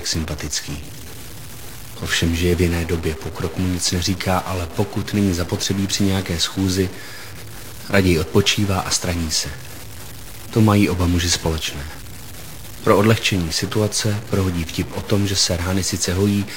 sympatický. Ovšem, že je v jiné době, pokrok mu nic neříká, ale pokud není zapotřebí při nějaké schůzi, raději odpočívá a straní se. To mají oba muži společné. Pro odlehčení situace prohodí vtip o tom, že se rány sice hojí,